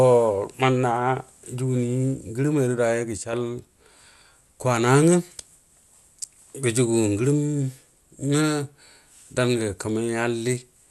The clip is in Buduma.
mənna juguni ngərəm ayrə day yay gəcoal kwana ngwə, guju gu ngərəm ngwə dan ngə kamay alli